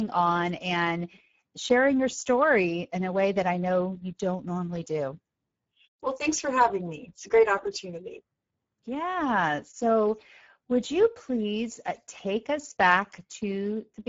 on and sharing your story in a way that I know you don't normally do. Well, thanks for having me. It's a great opportunity. Yeah. So, would you please uh, take us back to the